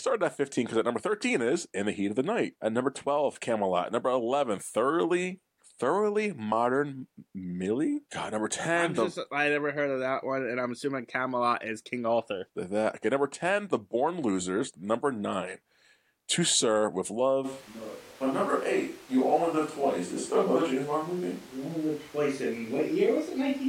started at 15 because at number 13 is In the Heat of the Night. At number 12, Camelot. Number 11, Thoroughly thoroughly modern Millie. God, number 10. I'm the, just, I never heard of that one, and I'm assuming Camelot is King Arthur. That. Okay, number 10, The Born Losers. Number 9, To Sir with Love. No idea. But uh, number 8, You Only Live Twice. Is It's another James Bond movie. You Only Live Twice in what year was it?